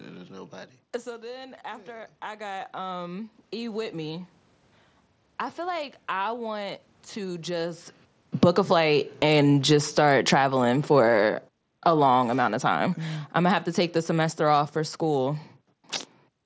to nobody. So then after yeah. I got um E with me, I feel like I want to just book a flight and just start traveling for a long amount of time. Mm. I'm gonna have to take the semester off for school.